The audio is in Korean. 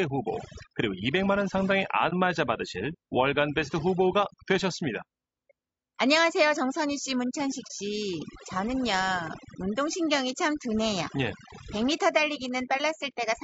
후보 그리고 200만 원 상당의 안마자 받으실 월간 베스트 후보가 되셨습니다. 안녕하세요 정선희 씨 문천식 씨 저는요 운동신경이 참 드네요. 예. 100m 달리기는 빨랐을 때가